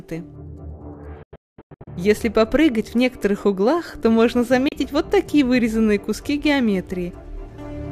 Если попрыгать в некоторых углах, то можно заметить вот такие вырезанные куски геометрии.